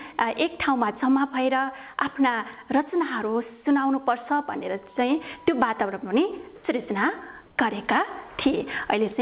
एक ठाउँमा जम्मा भएर आफ्ना रचनाहरू सुनाउनुपर्छ भनेर चाहिँ त्यो वातावरण पनि सृजना गरेका थिए अहिले